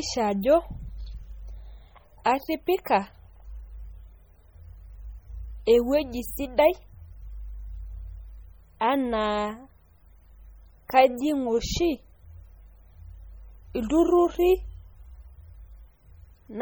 ajo, atipika ewueji sidai enaa kajing' oshi ilturrurri